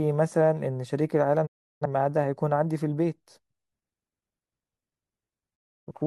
مثلا إن شريك الحياة اللي أنا معاه ده هيكون عندي في البيت وهيكون